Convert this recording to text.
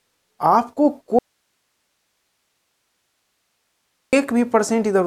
आपको कोई एक भी परसेंट इधर